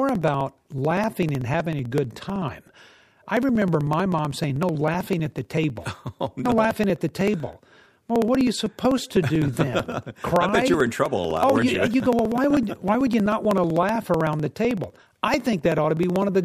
about laughing and having a good time I remember my mom saying, No laughing at the table. Oh, no. no laughing at the table. Well, what are you supposed to do then? Cry? I bet you were in trouble a lot, oh, you, you? you go, well, why would why would you not want to laugh around the table? I think that ought to be one of the